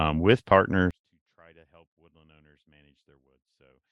um, with partners to try to help woodland owners manage their woods. So,